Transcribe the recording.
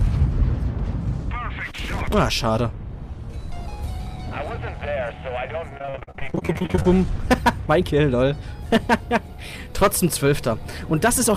Ah, schade. Bum, bum, bum, bum, bum. mein Kill, lol. Trotzdem Zwölfter. Und das ist auch